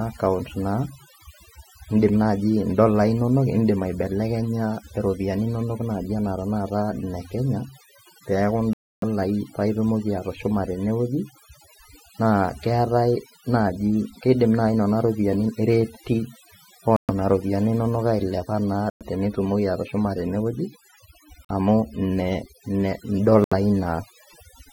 account naa indim naaji indolai inonok indim aibelekenya iropiani inonok naaji enaa tenakata ine kenya peeku indolai paitumoki atushuma tenewueji naa keetae naaji keidim naaji nana ropiyiani ireti onana ropiyiani inonok ailepa naa tenitumoki atushuma tenewueji amu ine indolai naa.